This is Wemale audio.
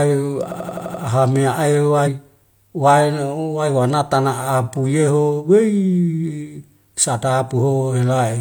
habme ai wai wail na u wai wanata apuyeho weiiii satapoho ela'e